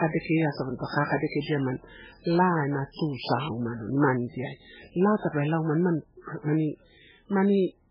kakadeke easa mampa kakadekedia emani la ena tu saumano nimandiai. La tape lauma mimani mani, mani